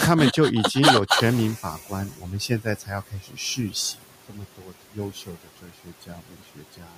他们就已经有全民法官，我们现在才要开始试行这么多优秀的哲学家、文学家、